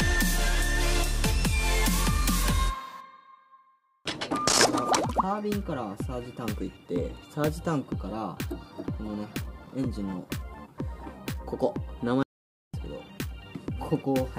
タービンからサージタンク行ってサージタンクからこのねエンジンのここ名前ですけどここ入